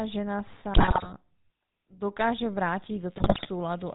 žena sa dokáže vrátiť do toho súladu a